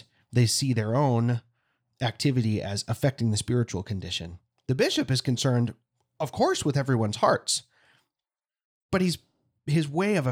they see their own activity as affecting the spiritual condition. The bishop is concerned, of course, with everyone's hearts, but he's his way of